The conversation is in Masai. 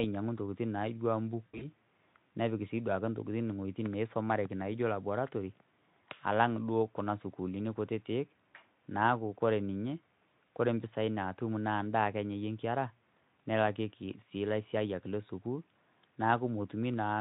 ainyiangu ntokitin naijo mbukui, nepik duake wojitin naisumareki naijo laboratory alang' duo kuna sukuulini kutiti naaku ore ninje ore mpisai naatum naa daa anyayie nkera nelakieki sii lasiayiak le sukuul neeku metumi naa